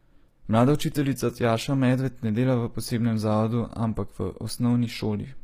Mlada učiteljica Tjaša Medved ne dela v posebnem zavodu, ampak v osnovni šoli.